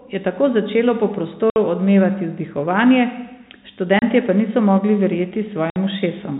je tako začelo po prostoru odmevati vzdihovanje, študentje pa niso mogli verjeti svojim ušesom.